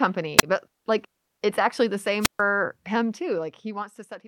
company, but like it's actually the same for him too. Like he wants to set